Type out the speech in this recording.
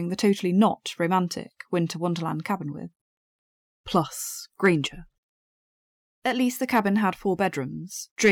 the totally not romantic Winter Wonderland cabin with. Plus Granger. At least the cabin had four bedrooms.